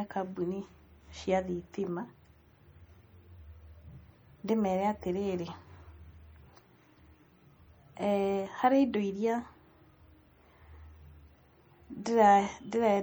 kambuni cia thitima, ndĩmere atĩrĩrĩ, harĩ indo irĩa